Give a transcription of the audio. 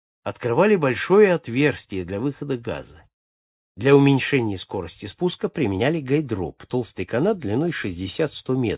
открывали большое отверстие для выхода газа. Для уменьшения скорости спуска применяли гайдроп, толстый канат длиной 60-100